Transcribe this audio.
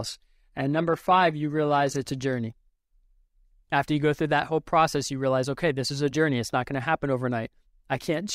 else. And number five, you realize it's a journey. After you go through that whole process, you realize, okay, this is a journey. It's not going to happen overnight. I can't